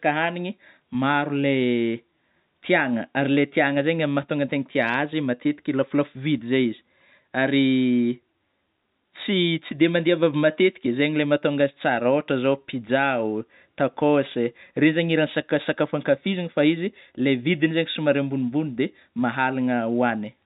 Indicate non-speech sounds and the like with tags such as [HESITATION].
haniny maro ilay tiagna, ary le tiagna zay [HESITATION] mahatonga zaho tia azy matetiky lafolafo vidy zay, ary tsy, tsy dia mandeha amin'ny vava matetika, zay no mahatonga azy ôhatry zao: pizza oh, tacos regny zany iraignà saka-sakafo ankafizina, fa izy ilay vidiny zegny somary ambônimbôgny, de mahalana oaniny.